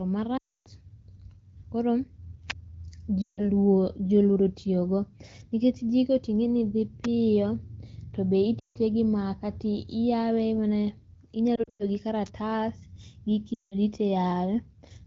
marach. Koro ji oluoro oluoro tiyogo. Nikech jiko ting'e ni dhi piyo tobe itiyo atiya gi makaa to iyawee inyalo tiyo gi kartas gi kibrit e yawe